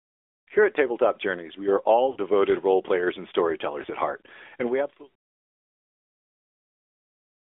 Here at Tabletop Journeys, we are all devoted role players and storytellers at heart, and we absolutely love sharing our passion with you.